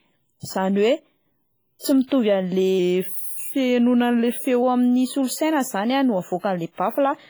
zany hoe tsy mitovy an'le f- fihainoana an'le feo amin'ny solosaina zany a no avoaka an'le bafla